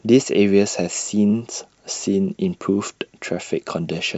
these areas has since seen improved traffic conditions